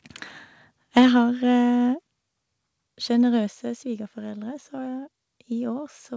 Jeg har generøse svigerforeldre, så i år så